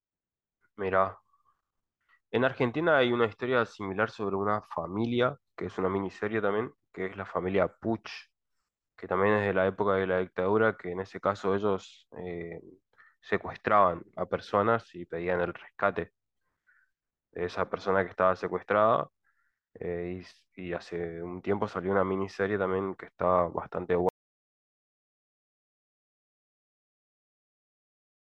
mira. En Argentina hay una historia similar sobre una familia, que es una miniserie también, que es la familia Puch, que también es de la época de la dictadura, que en ese caso ellos eh, secuestraban a personas y pedían el rescate de esa persona que estaba secuestrada. eh, y, y hace un tiempo salió una miniserie también que está bastante buena,